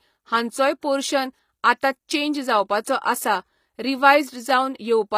हांचोय पोर्शन आतां चेंज जावपाचो आसा रिवायज्ड जावन येवपाचो